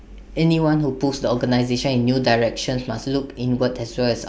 anyone who pulls the organisation in new directions must look inward as well as